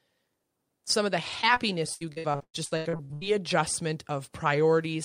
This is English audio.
some of the happiness you give up is just like a readjustment of priorities,